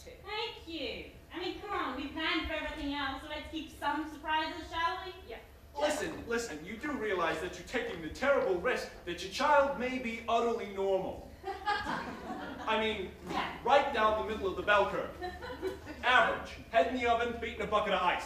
too. Hey, I mean, come on, we planned for everything else, so let's keep some surprises, shall we? Yeah. Listen, listen, you do realize that you're taking the terrible risk that your child may be utterly normal. I mean, right down the middle of the bell curve. Average, head in the oven, feet in a bucket of ice.